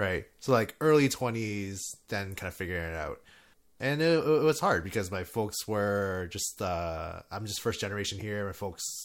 right? So like early twenties, then kind of figuring it out and it, it, was hard because my folks were just uh, I'm just first generation here. My folks